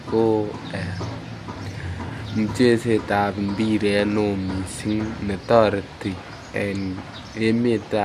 ko mucheset ab mpiret neo mising ne kotoreti en emetab